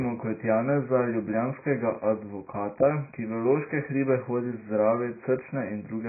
kot Janeza, ljubljanskega advokata, ki v loške hribe hodi zdravit srčne in druge